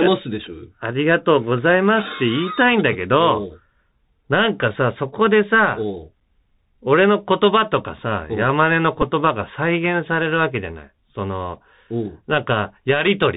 いますでしょあ。ありがとうございますって言いたいんだけど、なんかさ、そこでさ、俺の言葉とかさ、山根の言葉が再現されるわけじゃない。その、なんか、やりと